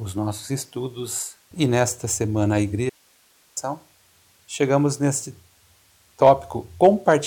os nossos estudos e nesta semana a Igreja Educação, chegamos neste tópico compartilhando